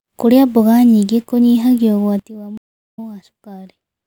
Kũrĩa mmboga nyĩngĩ kũnyĩhagĩa ũgwatĩ wa wa cũkarĩ